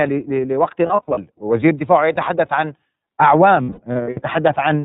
لوقت أطول وزير دفاعه يتحدث عن أعوام آه، يتحدث عن